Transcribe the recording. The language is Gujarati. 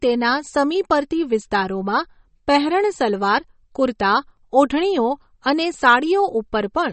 તેના સમીપર્તિ વિસ્તારોમાં પહેરણ સલવાર, કુર્તા, ઓઢણીઓ અને સાડીઓ ઉપર પણ